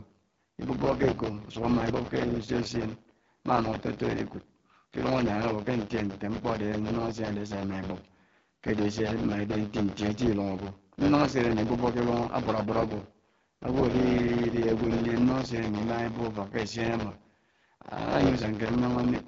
ibòkpò kè èkòho, ásuk ámá ibòb kè isò èssièn, má ánuk átótó ádikud, ilòng ánnàng ábò kè ntié nté mkpò ádè, nung èssièn ádè ásè mà bòb kè ádè èssièn mà ádè ntí ntí, etí uòng ágwò. Nung èssièn ámi ibókpó ké uóng ábud ábud ágwó ágwó ádihi déhé ágwó ndién nung èssién ámi imáhá ibòb ufòk ké èssien àmò ániè usèn kèd nyòngò ndikud